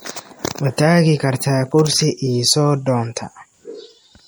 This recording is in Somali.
Ma tagi kartaa kursi ii soo doonta?